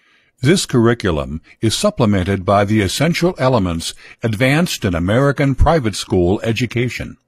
This curriculum is supplemented by the essential elements advanced in American private-school education.